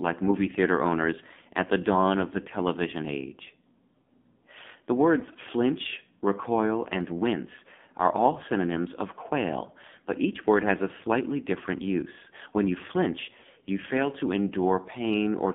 like movie theater owners, at the dawn of the television age. The words flinch, recoil, and wince are all synonyms of quail, but each word has a slightly different use. When you flinch, you fail to endure pain or